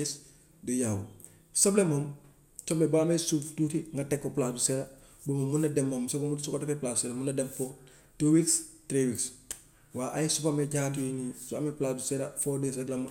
days du yàqu. Soble moom soble bu amee suuf tuuti nga teg ko palaas bu sedd ba mu mun a dem moom su ko su ko defee palaas bu sedd mun na dem foofu. Waa ay supame, jaxato yooyu noonu su amee palaas bu sedd foofu day sedda